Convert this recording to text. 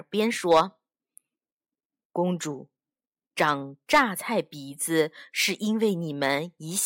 边说：“公主，长榨菜鼻子是因为你们一